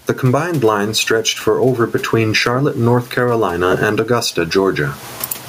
The combined line stretched for over between Charlotte, North Carolina, and Augusta, Georgia.